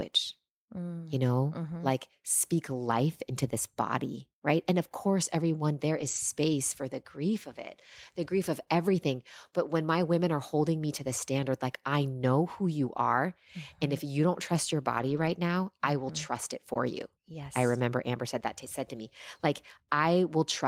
language, mm. you know, mm-hmm. like speak life into this body right? And of course, everyone, there is space for the grief of it, the grief of everything. But when my women are holding me to the standard, like, I know who you are. Mm-hmm. And if you don't trust your body right now, I will mm-hmm. trust it for you. Yes. I remember Amber said that, said to me, like, I will trust